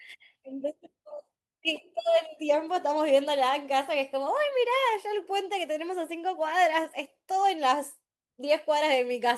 Entonces, sí, todo el tiempo estamos viéndola en casa, que es como, ¡ay, mirá! Allá el puente que tenemos a cinco cuadras, es todo en las diez cuadras de mi